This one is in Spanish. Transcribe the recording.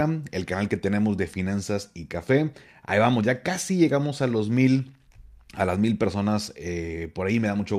el canal que tenemos de finanzas y café. Ahí vamos, ya casi llegamos a los mil, a las mil personas. Eh, por ahí me da mucho